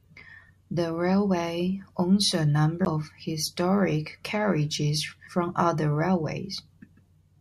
The railway owns a number of historic carriages from other railways.